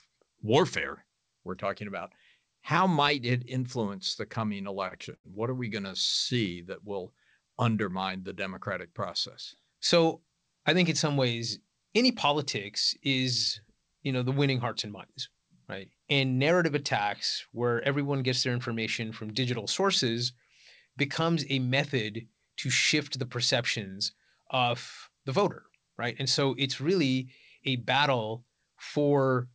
warfare we're talking about? How might it influence the coming election? What are we going to see that will undermine the democratic process? So, I think in some ways, any politics is, you know, the winning hearts and minds, right? And narrative attacks, where everyone gets their information from digital sources, becomes a method to shift the perceptions of the voter, right? And so it's really a battle for